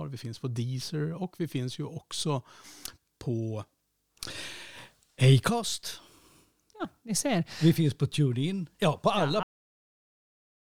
vi finns på Deezer och vi finns ju också på Acast. Ja, ni ser. Vi finns på TuneIn. Ja, på alla ja. finns